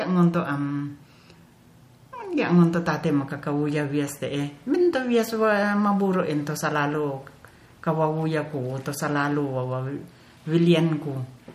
moto am tiamo tatim mokakau yen wias te'e winta wias wa maboro ento salalu kawawuya ku to salalu wilian ku